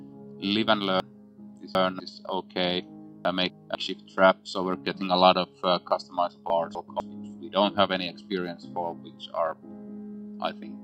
Live and learn, this is okay. Uh, makeshift trap, so we're getting a lot of uh, customizable cards, which we don't have any experience for, which are, I think,